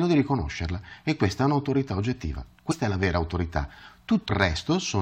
di riconoscerla. E questa è un'autorità oggettiva, questa è la vera autorità. Tutto il resto sono